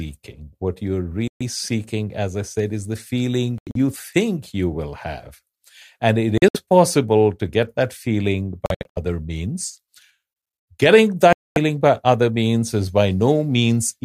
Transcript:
seeking. What you're really seeking, as I said, is the feeling you think you will have. And it is possible to get that feeling by other means. Getting that feeling by other means is by no means